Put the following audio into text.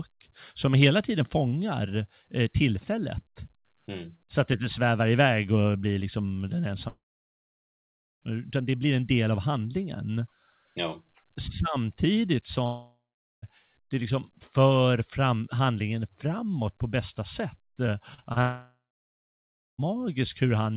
som hela tiden fångar eh, tillfället. Mm. Så att det inte svävar iväg och blir liksom den ensamma Utan det blir en del av handlingen. Ja. Samtidigt som det liksom för fram, handlingen framåt på bästa sätt. Eh, han, magisk hur han